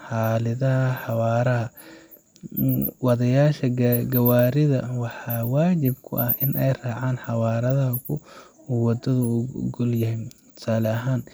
Xadidaadda xawaaraha : Wadayaasha gawaarida waxaa waajib ku ah in ay raacaan xawaaraha uu waddadu oggol yahay. Tusaale ahaan,